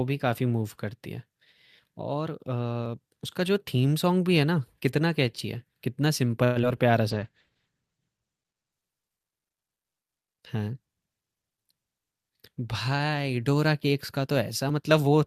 भी काफ़ी मूव करती है और अ, उसका जो थीम सॉन्ग भी है ना कितना कैची है कितना सिंपल और प्यारा सा है हाँ भाई डोरा केक्स का तो ऐसा मतलब वो